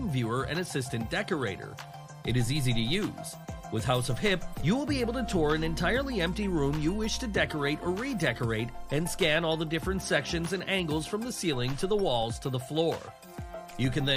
viewer and assistant decorator. It is easy to use. With House of Hipp, you will be able to tour an entirely empty room you wish to decorate or redecorate and scan all the different sections and angles from the ceiling to the walls to the floor. You can then